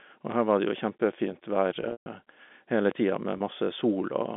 Og her var det jo kjempefint vær hele tida, med masse sol og...